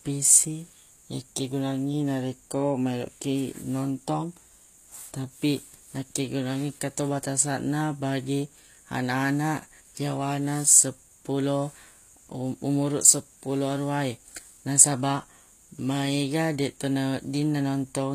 Telepisi yakkigunangngi narekko maeloq kiq nontong tapi nakkigunangngi engka to batasanna bagi ana-anak yawana seppulo u- umuruq seppulo aruwa e nasabaq maega deq to nawedding nanontongi